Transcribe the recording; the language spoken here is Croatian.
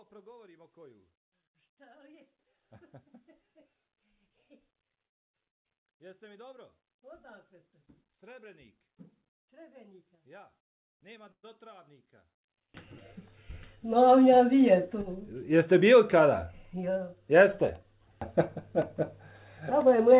progovorimo koju. Šta je? Jeste mi dobro? Odakle ste? Srebrenik. Srebrenika? Ja. Nema do travnika. vi je tu. Jeste bili kada? Ja. Jeste? Ovo je moja